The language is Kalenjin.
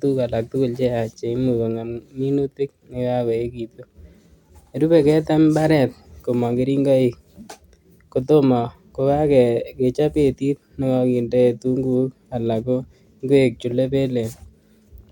tuguuk age tugul che yachen chemuch kong'em minutik chekakoekechitu, ne rupei ketem imbaraet kamang keringoik kotomo kokakechop ketik nekakindee kituunguk, alak kocheu ingwek chu lepelen ,